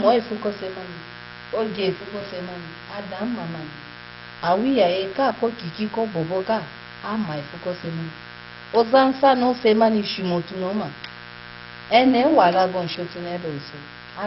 pu ko semani ogya ipu ko se mani, adahi mamani, wiya ikka ko kiki ko popo kaha ama ipu ko semani ozani sa ose mani shotunehe noma enehi wa lago ny shotunehe dowuso,